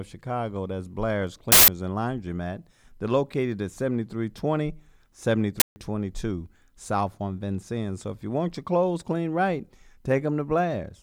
of Chicago, that's Blair's Cleaners and Laundromat. They're located at 7320, 7322 South on Vincennes. So if you want your clothes clean right, take them to Blair's.